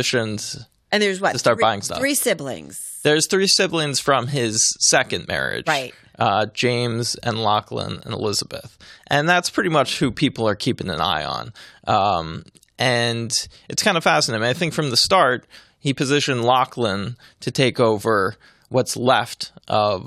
positioned. And there's what to start three, buying stuff. Three siblings. There's three siblings from his second marriage, right? uh, James and Lachlan and Elisabeth. And that's pretty much who people are keeping an eye on. Um, and it's kind of fascinating. I think from the start, he positioned Lachlan to take over what's left of